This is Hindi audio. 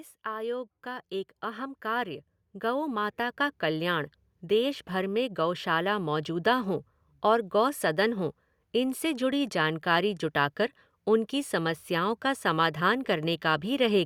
इस आयोग का एक अहम कार्य गऊमाता का कल्याण, देश भर में गौशाला मौजूदा हों और गौसदन हों इनसे जुड़ी जानकारी जुटाकर उनकी समस्याओं का समाधान करने का भी रहेगा।